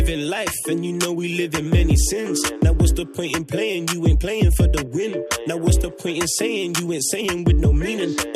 Living life, and you know we live in many sins. Now what's the point in playing? You ain't playing for the win. Now what's the point in saying? You ain't saying with no meaning.